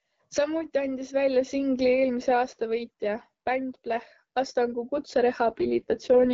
Samuti andis välja singli eelmise aasta võitja - bänd Bläh Astangu Kutserehabilitatsioonikeskusest.